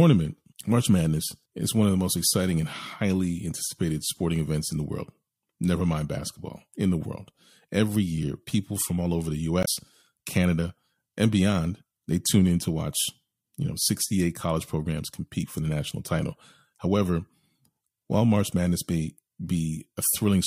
tournament, March Madness, is one of the most exciting and highly anticipated sporting events in the world. Never mind basketball, in the world. Every year, people from all over the US, Canada, and beyond, they tune in to watch, you know, 68 college programs compete for the national title. However, while March Madness may be a thrilling